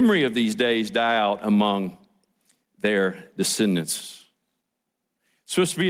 memory of these days die out among their descendants. It's supposed to be